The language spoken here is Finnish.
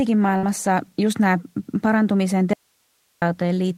maailmassa just nämä parantumiseen, sairauteen